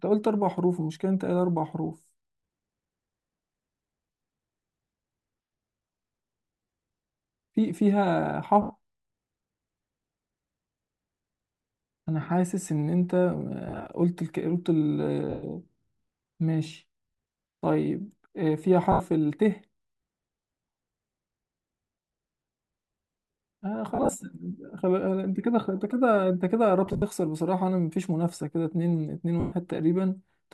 قلت أربع حروف المشكلة أنت قايل أربع حروف في فيها ح انا حاسس ان انت آه، قلت الك... قلت ال... آه، ماشي طيب آه، فيها حرف الت آه خلاص خل... آه، انت كده انت كده انت كده قربت تخسر بصراحة انا مفيش منافسة كده اتنين اتنين واحد تقريبا